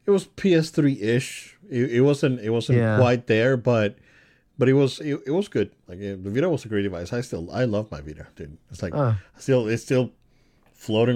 it was PS3 ish. It, it, wasn't it wasn't yeah. quite there, but but it was it, it was good. Like the Vita was a great device. I still I love my Vita, dude. It's like uh. still it's still floating